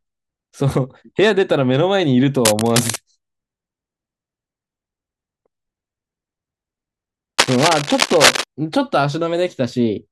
その、部屋出たら目の前にいるとは思わず、そのまあ、ちょっと、ちょっと足止めできたし、